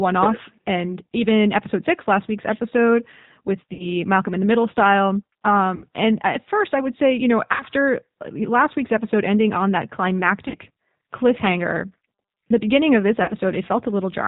one off. And even episode six, last week's episode with the Malcolm in the Middle style. Um, and at first, I would say, you know, after last week's episode ending on that climactic cliffhanger, the beginning of this episode, it felt a little